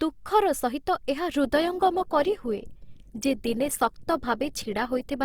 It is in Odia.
ଦୁଃଖର ସହିତ ଏହା ହୃଦୟଙ୍ଗମ କରିହୁଏ ଯେ ଦିନେ ଶକ୍ତ ଭାବେ ଛିଡ଼ା ହୋଇଥିବା